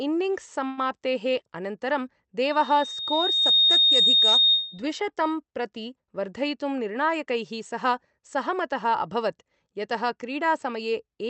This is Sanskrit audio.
इन्निङ्ग्स् समाप्तेः अनन्तरं, देवः, स्कोर् सप्तत्यधिक द्विशतं प्रति वर्धयितुं निर्णायकैः सह सहमतः अभवत्, यतः क्रीडासमये